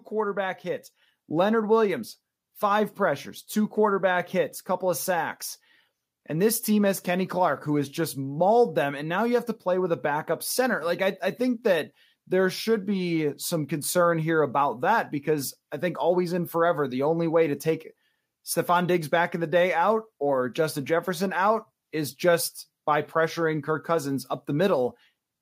quarterback hits. Leonard Williams, five pressures, two quarterback hits, couple of sacks. And this team has Kenny Clark, who has just mauled them. And now you have to play with a backup center. Like, I, I think that there should be some concern here about that because I think always and forever, the only way to take Stefon Diggs back in the day out or Justin Jefferson out is just by pressuring Kirk Cousins up the middle.